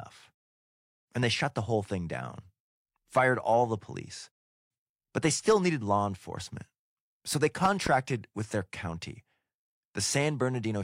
enough, and they shut the whole thing down, fired all the police. But they still needed law enforcement, so they contracted with their county the San Bernardino